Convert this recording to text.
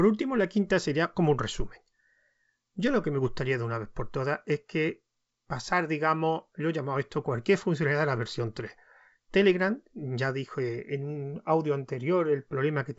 último, la quinta sería como un resumen. Yo lo que me gustaría de una vez por todas es que pasar, digamos, lo he llamado esto cualquier funcionalidad de la versión 3. Telegram, ya dije en un audio anterior el problema que